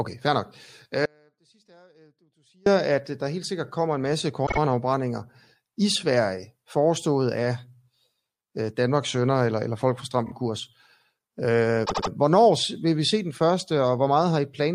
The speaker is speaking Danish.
Okay, fair nok. Øh, siger, at der helt sikkert kommer en masse koranafbrændinger i Sverige, forestået af øh, Danmarks sønder eller, eller folk på stram kurs. Øh, hvornår vil vi se den første, og hvor meget har I planlagt?